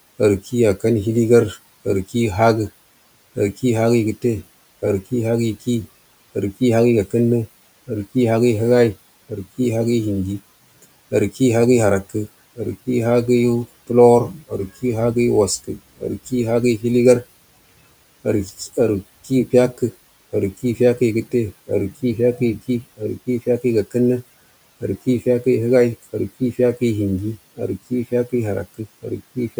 Arukiyu akkanyu hiligar arukiya hagə arukiy hagəyu gətte arukiyu hagəyu ki arukiyu hagəyu gakənnu arukiyu hagəyu higai arukiyo hagəyu hinji ankiyu hagəyu harakə arukiyu hagəyu tubor arukiyu hagəyu waskə arukiyu hagəyu hiligar arukiyu fiyakə arukiyu fiyakəyu gətte anukiyu fiyaku kii arukiyu fiyakəgu gakənnə arukiyu fiyakəyu higai anikiya fiyakəyu hinji arukigu fiyakəyu harakə arukiya